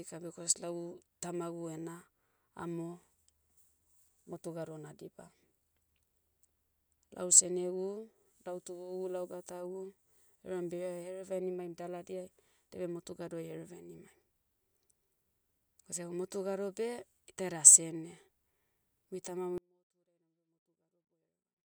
bikos lau, tamagu ena, amo, motu gado nadiba. Lau senegu, lau tubugu lau gatagu, euram beie hereva henimaim daladiai, dia beh motu gado ei hereva henimaim. Kosegu motu gado beh, iteda sene. Mui tamamui